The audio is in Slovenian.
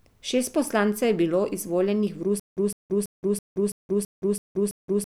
Šest poslancev je bilo izvoljenih v ruski